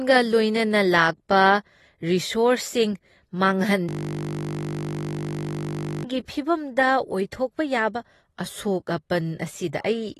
ꯂꯣꯏꯅꯅ ꯂꯥꯛꯄ ꯔꯤꯁꯣꯔꯁꯁꯤꯡ ꯃꯥꯡꯍꯟ ꯐꯤꯚꯝꯗ ꯑꯣꯏꯊꯣꯛꯄ ꯌꯥꯕ ꯑꯁꯣꯛ ꯑꯄꯟ ꯑꯁꯤꯗ ꯑꯩ